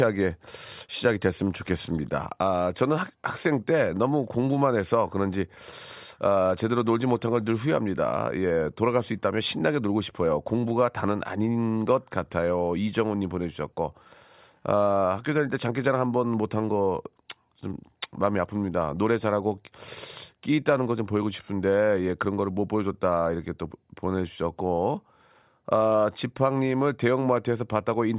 상쾌하게 시작이 됐으면 좋겠습니다. 아, 저는 학, 생때 너무 공부만 해서 그런지 아, 제대로 놀지 못한 걸 늘 후회합니다. 예, 돌아갈 수 있다면 신나게 놀고 싶어요. 공부가 다는 아닌 것 같아요. 이정훈님 보내주셨고 아, 학교 다닐 때 장기자랑 한번 못한 거 좀 마음이 아픕니다. 노래 잘하고 끼 있다는 것좀 보이고 싶은데 예 그런 거를 못 보여줬다 이렇게 또 보내주셨고 아 지팡님을 대형마트에서 봤다고